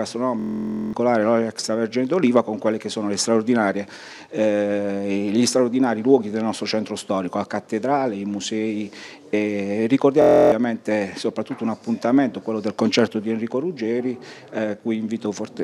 enogastronomici, particolare l'olio extravergine d'oliva, con quelle che sono eh, gli straordinari luoghi del nostro centro storico, la cattedrale, i musei, e ricordiamo ovviamente soprattutto un appuntamento, quello del concerto di Enrico Ruggeri, eh, cui invito forte,